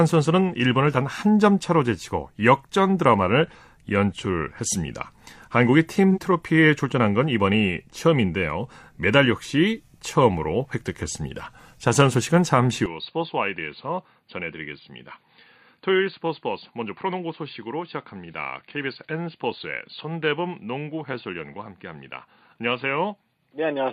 선수는 일본을 단 한 점 차로 제치고 역전 드라마를 연출했습니다. 한국이 팀 트로피에 출전한 건 이번이 처음인데요. 메달 역시 처음으로 획득했습니다. 자세한 소식은 잠시 후 스포츠와이드에서 전해드리겠습니다. 토요일 스포츠버스 먼저 프로농구 소식으로 시작합니다. KBS N스포츠의 손대범 농구 해설위원과 함께합니다. 안녕하세요. 네,